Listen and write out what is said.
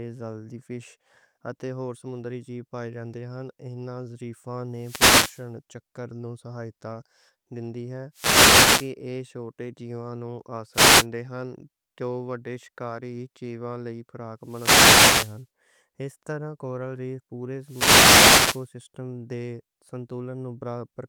Jelly fish اتے ہور سمندری جیوناں رہندے ہن۔ کورل ریف پورے سمندری ایکوسسٹم دے سنتولن نوں برقرار